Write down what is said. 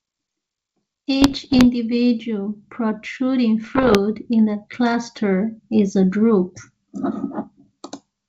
Each individual protruding fruit in the cluster is a drupe.